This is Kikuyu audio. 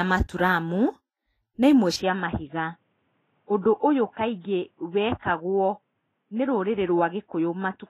maturamu, na imwe cia mahiga. Ũndũ ũyũ kaingĩ wekagwo nĩ rũrĩrĩ rwa Gĩkũyũ matukũ